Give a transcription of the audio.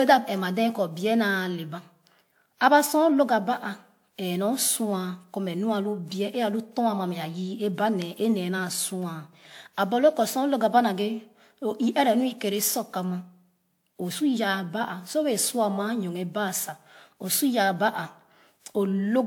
da ɛnma dee kɔ biɛ naa le ba aba sor o biɛ alo tɔɔn mɛ yii aba nee e nee naa sua a borloo kɔ sor log gaba naghe o ɛrɛ nu ikerɛ soak ama o su yaa ba a sor wɛɛ sua maa yoghɛ ba sa o su yaa ba a o log